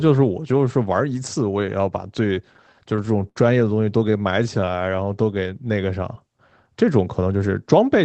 就是我就是玩一次，我也要把最就是这种专业的东西都给买起来，然后都给那个上。这种可能就是装备